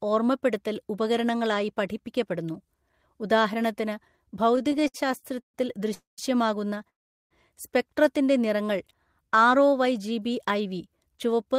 ഓർമ്മപ്പെടുത്തൽ ഉപകരണങ്ങളായി പഠിപ്പിക്കപ്പെടുന്നു, ഉദാഹരണത്തിന് ഭൗതികശാസ്ത്രത്തിൽ ദൃശ്യമാകുന്ന സ്പെക്ട്രത്തിന്റെ നിറങ്ങൾ ആര്‍.ഒ.വൈ.ജി.ബി.ഐ.വി. (ചുവപ്പ്